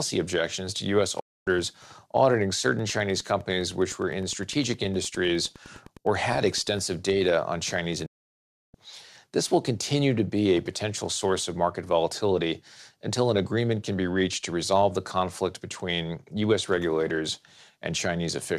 objections to U.S. auditors auditing certain Chinese companies which were in strategic industries or had extensive data on Chinese This will continue to be a potential source of market volatility until an agreement can be reached to resolve the conflict between U.S. regulators and Chinese